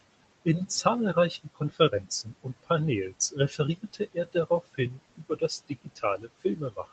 In zahlreichen Konferenzen und Panels referierte er daraufhin über das digitale Filme machen.